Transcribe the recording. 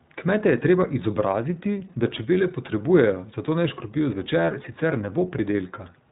Kmete je treba izobraziti, da čebele potrebujejo, zato naj škropijo zvečer, sicer ne bo pridelka.